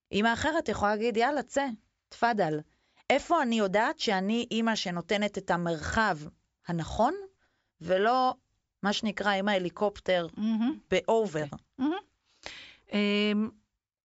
אימא אחרת יכולה להגיד, יאללה, צא, תפדל. איפה אני יודעת שאני אימא שנותנת את המרחב הנכון, ולא מה שנקרא עם ההליקופטר mm-hmm. באובר. Okay. Mm-hmm.